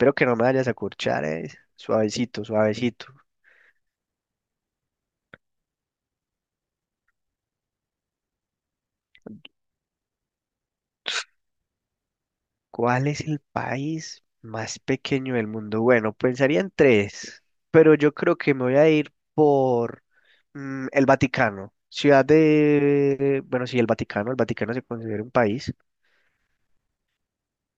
que no me vayas a curchar, eh. Suavecito, suavecito. ¿Cuál es el país más pequeño del mundo? Bueno, pensaría en tres, pero yo creo que me voy a ir por mm, el Vaticano. Ciudad de, bueno, sí, el Vaticano, el Vaticano se considera un país.